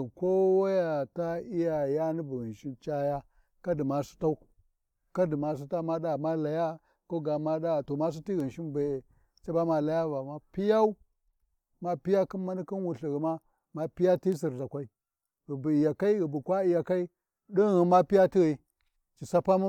kowaya ta Iya yani bu Ghinshin caya, kaɗi ma sithau kadi ma sitha ma ɗava ma la ya ko to ma sitti Ghinshin be-e, caba ma laya va ma Piyau ma piya mani khin Wulthughima ma piya ti Sirʒakwai, ghi bu Iyakai ghi bu kwa Iyakai, ɗinghin ma piya kighi, ci Sapamu